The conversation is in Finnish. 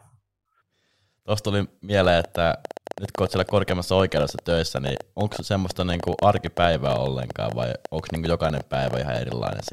Tuosta tuli mieleen, että nyt kun olet siellä korkeammassa oikeudessa töissä, niin onko semmoista niin kuin arkipäivää ollenkaan vai onko niin kuin jokainen päivä ihan erilainen